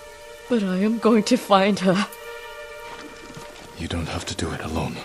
But I am going to find her. You don't have to do it alone.